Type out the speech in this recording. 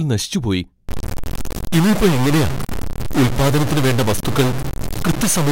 നശിച്ചുപോയി, ഇനി ഇപ്പോ എങ്ങനെയാ ഉല്പാദനത്തിന് വേണ്ട വസ്തുക്കൾ കൃത്യസമയത്ത്